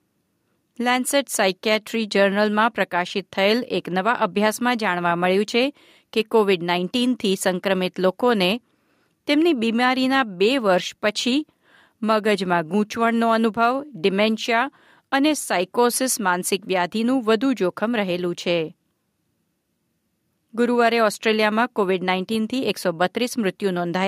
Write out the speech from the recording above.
લેન્સેટ psychiatry જર્નલમાં પ્રકાશિત થયેલ એક નવા અભ્યાસમાં જાણવા મળ્યું છે કે કોવિડ નાઇન્ટીનથી સંક્રમિત લોકોને તેમની બીમારીના બે વર્ષ પછી મગજમાં ગૂંચવણનો અનુભવ ડિમેન્શિયા અને સાયકોસિસ માનસિક વ્યાધિનું વધુ જોખમ રહેલું છે ગુરુવારે ઓસ્ટ્રેલિયામાં કોવિડ નાઇન્ટીનથી એકસો બત્રીસ મૃત્યુ નોંધાયા